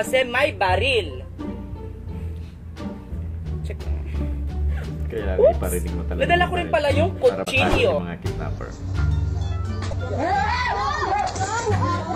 kasi may baril. Kailangan Oops. iparinig mo talaga. Nadala ko rin pala yung kutsilyo. Para matalo mga kidnapper.